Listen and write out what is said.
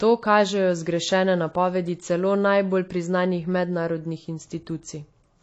To kažejo zgrešene napovedi celo najbolj priznanih mednarodnih institucij.